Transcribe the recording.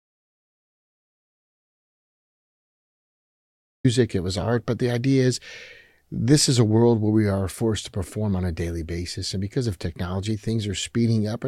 music, it was art, but the idea is this is a world where we are forced to perform on a daily basis. And because of technology, things are speeding up